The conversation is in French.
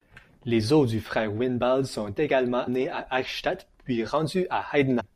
Les os du frère Wynnebald sont également amenés à Eichstätt puis rendus à Heidenheim.